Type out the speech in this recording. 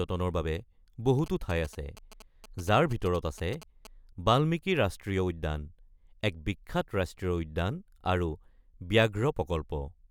পৰ্যটনৰ বাবে বহুতো ঠাই আছে, যাৰ ভিতৰত আছে বাল্মীকি ৰাষ্ট্ৰীয় উদ্যান, এক বিখ্যাত ৰাষ্ট্ৰীয় উদ্যান আৰু ব্যাঘ্ৰ প্ৰকল্প।